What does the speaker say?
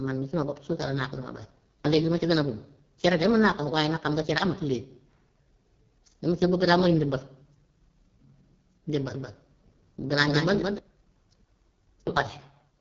man mii sama bopp suusalal naa ko sama baay, léegi lu ma si gën a bugg, cere de mën naa koo wax, waaye nag xam nga cere amatut léegi. Li ma si bëgg daal mooy ndimbal, ndimbal bëgg naa ndimbal. Ba pare,